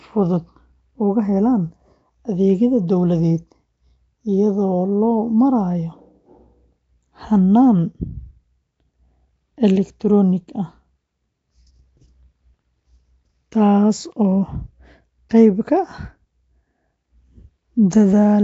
fudud uga helaan adeegyada dawladeed iyadoo loo marayo hannaan elektaroonig ah, taasoo qayb ka ah dadaallada